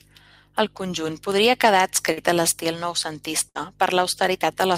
El conjunt podria quedar adscrit a l'estil noucentista per l'austeritat de